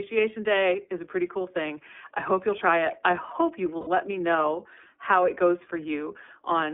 Appreciation Day is a pretty cool thing. I hope you'll try it. I hope you will let me know how it goes for you on